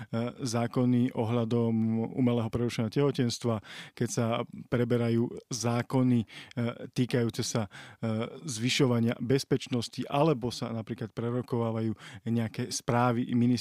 zákony ohľadom umelého prerušenia tehotenstva, keď sa preberajú zákony týkajúce sa zvyšovania bezpečnosti alebo sa napríklad prerokovávajú nejaké správy